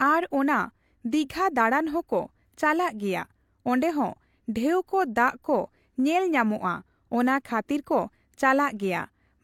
ᱟᱨ ᱚᱱᱟ ᱫᱤᱜᱷᱟ ᱫᱟᱬᱟᱱ ᱦᱚᱸᱠᱚ ᱪᱟᱞᱟᱜ ᱜᱮᱭᱟ᱾ᱚᱸᱰᱮ ᱦᱚᱸ ᱰᱷᱮᱣ ᱠᱚ ᱫᱟᱜ ᱠᱚ ᱧᱮᱞ ᱧᱟᱢᱚᱜᱼᱟ ᱚᱱᱟ ᱠᱷᱟᱛᱤᱨ ᱠᱚ ᱪᱟᱞᱟᱜ ᱜᱮᱭᱟ